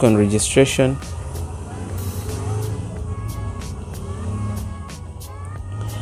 on registration